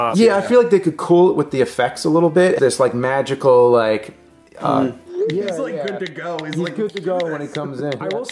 uh, yeah, yeah, I feel like they could cool it with the effects a little bit. This like magical like. Uh, mm. Yeah, he's like yeah. good to go. He's, he's like, good to go when he comes in. I will